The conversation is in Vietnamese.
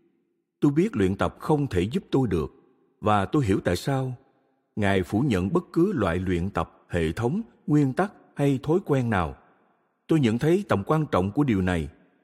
tôi biết luyện tập không thể giúp tôi được và tôi hiểu tại sao ngài phủ nhận bất cứ loại luyện tập hệ thống nguyên tắc hay thói quen nào tôi nhận thấy tầm quan trọng của điều này